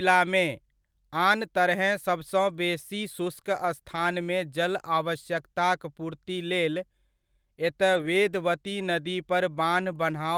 जिलामे, आन तरहेँ सबसँ बेसी शुष्क स्थानमे जल आवश्यकताक पूर्ति लेल एतय वेदवती नदीपर बान्ह बनाओल